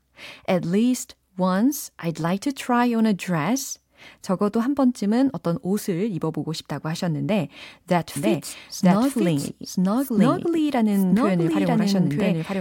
At least once I'd like to try on a dress. 적어도 한 번쯤은 어떤 옷을 입어보고 싶다고 하셨는데 that fits snugly snugly라는 표현을 활용을 하셨는데